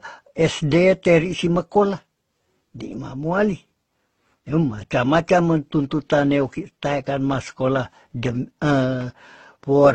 sd teri simekolah dei mamuali heum macam- macam men tuntutan neoki taekan maskolah dem for